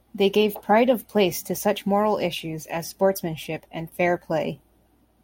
They gave pride of place to such moral issues as sportsmanship and fair play.